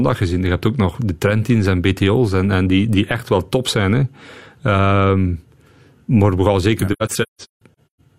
zondag gezien. Je hebt ook nog de Trentins en BTO's en, en die, die echt wel top zijn. Hè. Ehm, maar we gaan zeker de wedstrijd